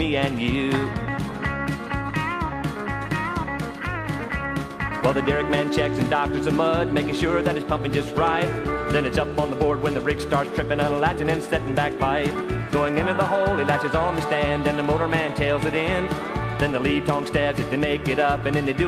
me and you. While the derrick man checks and doctors the mud, making sure that it's pumping just right. Then it's up on the board when the rig starts tripping, latching and setting back pipe. Going into the hole, it latches on the stand, and the motorman tails it in. Then the lead tong stabs it to make it up, and then they do